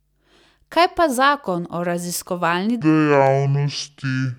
Kaj pa zakon o raziskovalni dejavnosti?